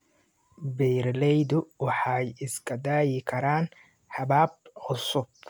Beeraleydu waxay isku dayi karaan habab cusub.